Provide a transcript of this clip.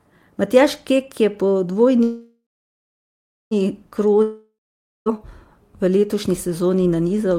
Matjaž Kek je po dvojni kroni v letošnji sezoni nanizal